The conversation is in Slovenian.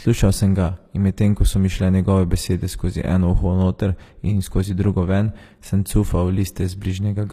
Poslušal sem ga, in medtem ko so mi šle njegove besede skozi eno uho noter in skozi drugo ven, sem cufal liste z bližnjega